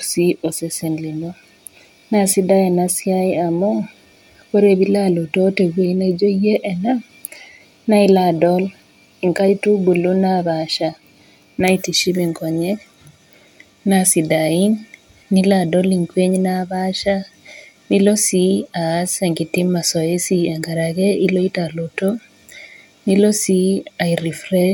sii osesen lino naa sidai ina siai amu ore piilo alotoo tewueji naijio iyie ena naa ilo adol inkaitubulu napaasha naitiship inkonyek naa sidain nilo adol inkweny napaasha nilo sii aas enkiti masoesi enkarake iloito aloto nilo sii ae refresh